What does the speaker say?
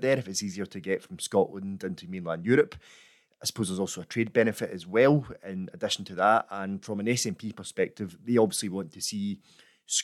there if it's easier to get from Scotland into mainland Europe. I suppose there's also a trade benefit as well, in addition to that. And from an SNP perspective, they obviously want to see